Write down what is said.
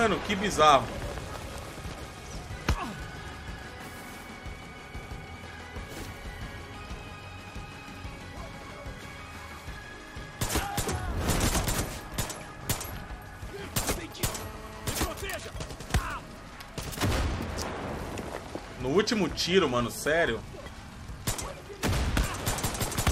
que bizarro. No último tiro, mano, sério,